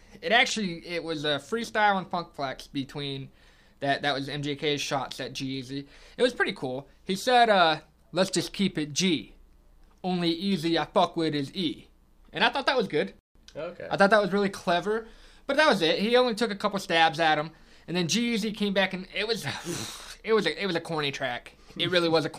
it actually it was a freestyle and funk flex between that that was MGK's shots at G-Eazy. It was pretty cool. He said, uh, "Let's just keep it G. Only Easy I fuck with is E," and I thought that was good. Okay. I thought that was really clever, but that was it. He only took a couple stabs at him, and then G-Eazy came back and it was, it was a, it was a corny track it really was a